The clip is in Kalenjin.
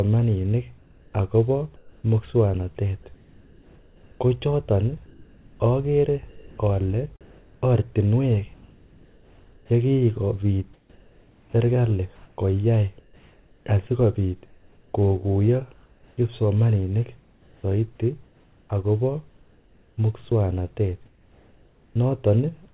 kipsomaninik akobo musknotet, kochoton okere olee ortinwek chekikobit serikali koyai asikobit kokuiyo kipsomaninik soiti ak kobo muswoknotet, noton